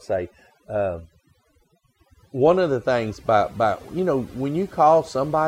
say um, one of the things by by you know when you call somebody